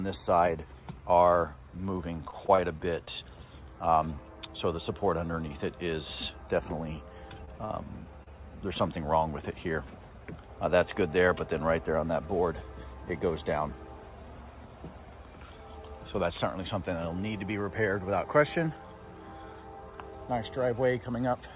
this side are moving quite a bit. Um, so the support underneath it is definitely, um, there's something wrong with it here. Uh, that's good there, but then right there on that board, it goes down. So that's certainly something that'll need to be repaired without question. Nice driveway coming up